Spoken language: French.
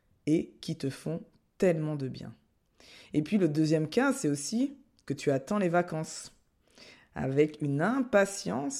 et qui te font tellement de bien. Et puis le deuxième cas, c'est aussi que tu attends les vacances avec une impatience